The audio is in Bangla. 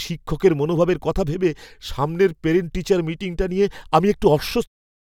শিক্ষকের মনোভাবের কথা ভেবে সামনের পেরেন্ট টিচার মিটিংটা নিয়ে আমি একটু অস্বস্তিতে আছি।